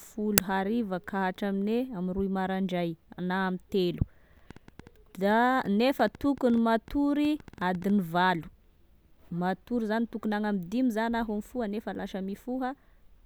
folo hariva ka hatramine amy roy maraindray na amy telo, za, nefa tokony matory adiny valo, matory zany tokony agny amy dimy zany aho mifoha nefa lasa mifoha